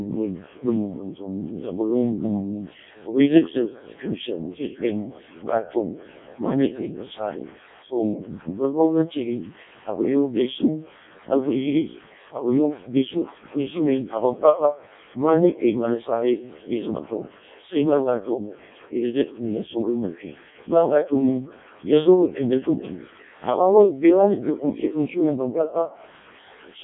nai numon ri m bəidos zas pinu she mang jirikaimanf bag atou mare kaisə rəg sa re. So nvak gomnaty ri aboyaou seshiu avarriyiyi abo yau beshin punisheumen aba nəz kapskaps marekai ima rag sare izim atao, saima ba ato irəg dəng n rah ya zo re bo waripen ma ba rag tau təng, ama wsibe be marebe koh ake funishemen aba nam kpagkpag